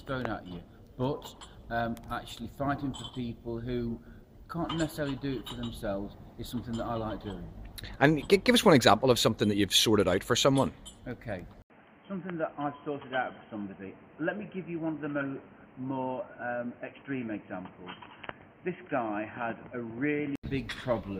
thrown at you, but um, actually fighting for people who can't necessarily do it for themselves is something that I like doing. And give us one example of something that you've sorted out for someone. Okay, something that I've sorted out for somebody. Let me give you one of the mo more um, extreme examples. This guy had a really big problem